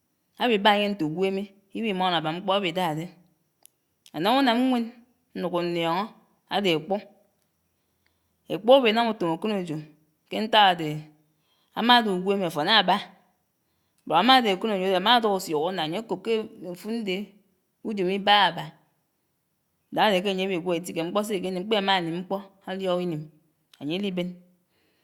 áwibá áye ñte ugwèmè, íwimónó ábá mkpó, àwidà dè. Ánam unam ñwen ñukò ñioñó áde ékpu. Ékpu áwi nám utòm akònòjò ke nták ádegé ámadé ugwemé áfò nábá bot ámádé akònòjò ámáduk ásuk ána, áyekòb ke áfud ñde ujòm ibága ába, ídágá áde kè áye áwigwó ítíke mkpó sèkènim kpèrè áma nim mkpó áliok ínim, áye d'íben.